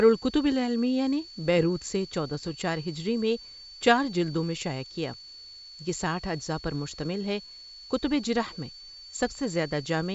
الکتب العلمیہ نے بیروت، سے چودہ سو چار ہجری میں چار جلدوں میں شائع کیا یہ ساٹھ اجزاء پر مشتمل ہے کتب جرح میں سب سے زیادہ جامع